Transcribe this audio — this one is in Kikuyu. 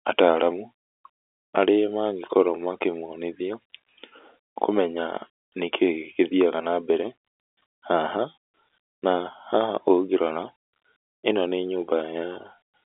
ataaramu arĩa mangĩkorwo makkĩmuonithia kũmenya nĩkĩĩ gĩthiaga na mbere haha, na haha ũngĩrora ĩno nĩ nyũmba ya